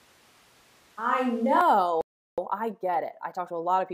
I know, I get it. I talk to a lot of people.